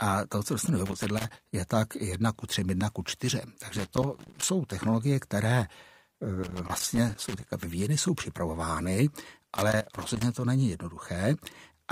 a to, co dostanu ve vozidle, je tak jedna ku třem, jedna ku čtyřem. Takže to jsou technologie, které Eh, vlastně jsou teďka vyvíjeny, jsou připravovány, ale rozhodně to není jednoduché.